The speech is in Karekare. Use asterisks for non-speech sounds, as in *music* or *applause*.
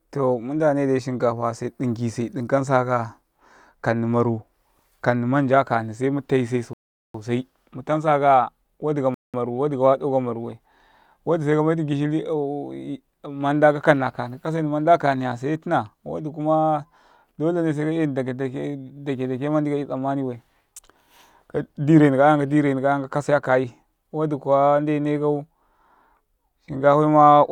to mun ɗ ane ɗ ai shinkafa se ɗ in kise dinka saya kasni maru kasni manja akahni se mutaise sosai mutansakaya wa ɗ i kamaru wa ɗ i kuwa dauka ka maru bai wa ɗ i se ka *hesitation* kamai tu man ɗ a ka kasna ka hni se tina wa ɗ i kuma ɗ olene seka eni wa ɗ i ka ɗ irareni men man ɗ i ka'yu tsammani bai kadireni ka ayan ka ɗ ireni ka ayan ka ɗ irenika'ayan ka kase akayi. wa ɗ ikuwa nndene kau shinka faima